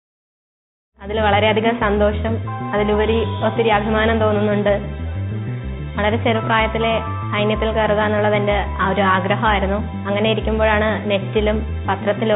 എനിക്ക് കഴിഞ്ഞിട്ടുണ്ട് അതിൽ വളരെയധികം സന്തോഷം അതിലുപരി ഒത്തിരി അഭിമാനം തോന്നുന്നുണ്ട് വളരെ ചെറുപ്രായത്തിലെ സൈന്യത്തിൽ കയറുക എന്നുള്ളത് ആ ഒരു ആഗ്രഹമായിരുന്നു അങ്ങനെ ഇരിക്കുമ്പോഴാണ് നെറ്റിലും പത്രത്തിലും